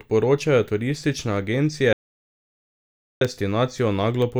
poročajo turistične agencije, destinacijo naglo